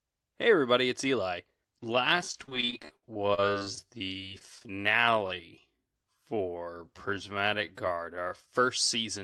Hey, everybody, it's Eli. Last week was the finale for Prismatic Guard, our first season